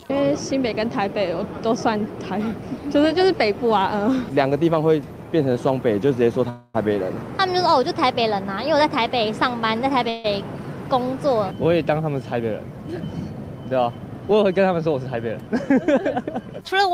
因为新北跟台北都算台，其实就是北部啊，嗯，两个地方会。变成双北就直接说台北人，他们就说哦，我就台北人呐，因为我在台北上班，在台北工作。我也当他们是台北人，对啊，我也会跟他们说我是台北人。除了我